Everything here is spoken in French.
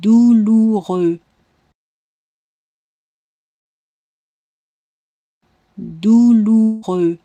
douloureux douloureux